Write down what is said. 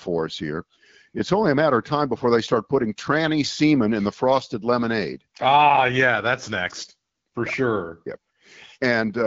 for us here. It's only a matter of time before they start putting tranny semen in the frosted lemonade. Ah, yeah, that's next for yeah. sure. Yep. And